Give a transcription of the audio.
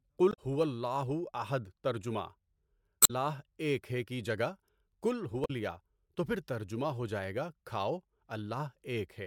قُلْ هُوَ اللّٰهُ اَحَد ترجمہ، اللّٰہ ایک ہے، کی جگہ "کُلْ هُوَ ليا تو پھر ترجمہ ہو ائے گا، کھائو، اللّٰہ ایک